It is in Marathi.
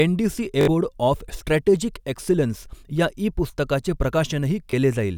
NDC abode of strategic excellence या ई पुस्तकाचे प्रकाशनही केले जाईल.